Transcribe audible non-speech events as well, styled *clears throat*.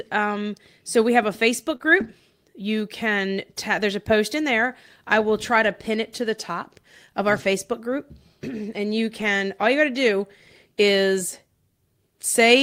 um, so we have a Facebook group. You can t. there's a post in there. I will try to pin it to the top of our Facebook group, *clears throat* and you can all you got to do is say